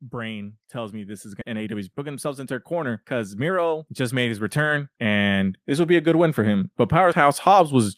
brain tells me this is going and AEW's booking themselves into a corner cuz Miro just made his return and this will be a good win for him. But Powerhouse Hobbs was